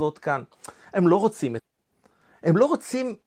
כאן. הם לא רוצים את הם לא רוצים